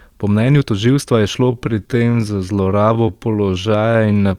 Po mnenju tožilstva je šlo pri tem za zlorabo položaja in